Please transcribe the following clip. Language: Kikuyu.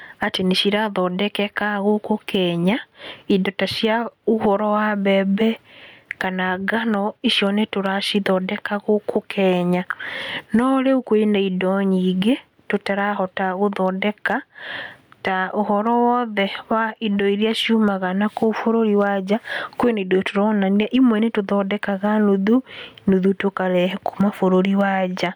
atĩ nĩ cirathondekeka gũkũ Kenya. Indo ta cia ũhoro wa mbembe kana ngano, icio nĩtũracithondeka gũkũ Kenya. No rĩu hena indo nyingĩ irĩa tũtarahota gũthondeka ta ũhoro wothe wa indo irĩa ciumaga nakũu bũrũri wa nja. Kwĩna indo tũronania imwe nĩ tũthondekaga nuthu, nuthu tũkarehe kuuma bũrũri wa nja.